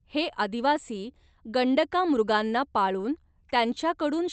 हे आदिवासी गण्डकामृगांना पाळून, त्यांच्या कडून,